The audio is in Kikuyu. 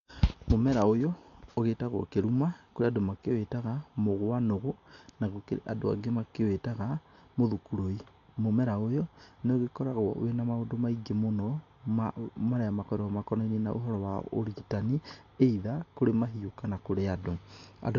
Mũmera ũyũ ũgĩtagwo kĩruma, kũrĩ andũ makĩwĩtaga mũgwa nũgũ, na gũkĩrĩ andũ angĩ makĩwĩtaga mũthukurũi. Mũmera ũyũ nĩ ũgĩkoragwo wĩ na maũndũ maingĩ mũno marĩa makoragwo makonainie na ũhoro wa ũrigitani either kũrĩ mahiũ kana kũrĩ andũ. Andũ